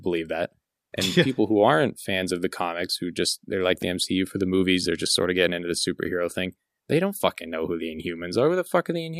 believe that. And yeah. people who aren't fans of the comics, who just, they're like the MCU for the movies, they're just sort of getting into the superhero thing, they don't fucking know who the Inhumans are. Who the fuck are the